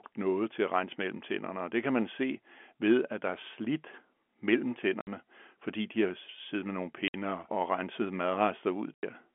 noget til at rense mellem tænderne, og det kan man se ved, at der er slidt mellem tænderne, fordi de har siddet med nogle pinder og renset madrester ud der.